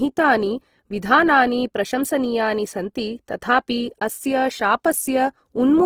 निहितानि विधानानि प्रशंसनीयानि सन्ति, तथापि अस्य शापस्य